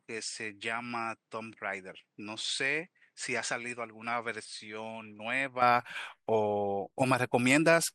que se llama Tomb Raider. No sé si ha salido alguna versión nueva o, o me recomiendas